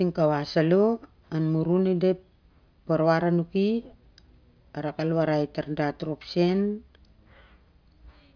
kating kawas alo, anmurun ida ep warwar anuki, arak al warai tar dat rop sen,